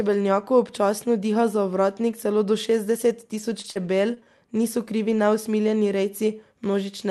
čebelnjaku občasno diha za ovratnik celo do šestdeset tisoč čebel, niso krivi neusmiljeni rejci množične